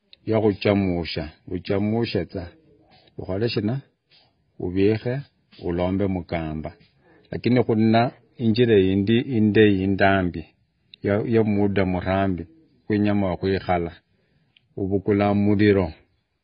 ya kuchamusha uchamushe zaa, ukore shina, urike urombe mugamba lakini kuri na injira yindi indai ya muda murambi ya inyama kwikara uvakura muriro